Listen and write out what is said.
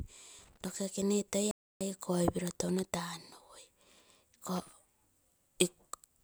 nokekene toi ikoo oipini touno tanumoi